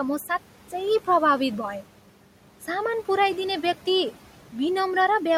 म साँच्चै प्रभावित भएँ। सामान पुऱ्याइदिने व्यक्ति विनम्र र